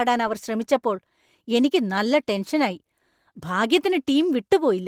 അവര്‍ ശ്രമിച്ചപ്പോൾ എനിക്ക് നല്ല ടെൻഷനായി . ഭാഗ്യത്തിന് ടീം വിട്ടുപോയില്ല.